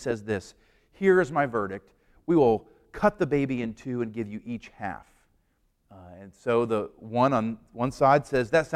says this Here is my verdict. We will cut the baby in two and give you each half. Uh, and so the one on one side says, That